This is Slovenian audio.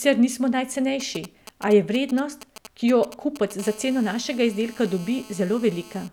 sicer nismo najcenejši, a je vrednost, ki jo kupec za ceno našega izdelka dobi, zelo velika.